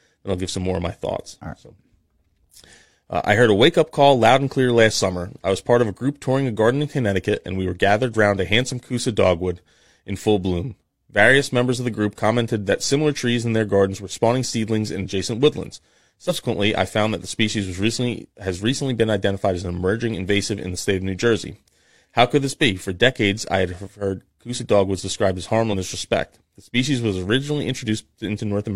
and I'll give some more of my thoughts. All right. So. Uh, I heard a wake up call loud and clear last summer. I was part of a group touring a garden in Connecticut, and we were gathered round a handsome Kousa dogwood in full bloom. Various members of the group commented that similar trees in their gardens were spawning seedlings in adjacent woodlands. Subsequently, I found that the species recently, has recently been identified as an emerging invasive in the state of New Jersey. How could this be? For decades, I had heard Kousa dogwoods described as harmless this respect. The species was originally introduced into North